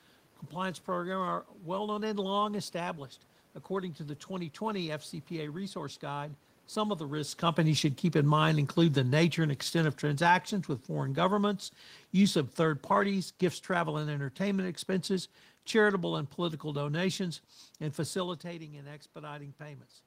compliance program are well known and long established. According to the 2020 FCPA Resource Guide, some of the risks companies should keep in mind include the nature and extent of transactions with foreign governments, use of third parties, gifts, travel, and entertainment expenses, charitable and political donations, and facilitating and expediting payments.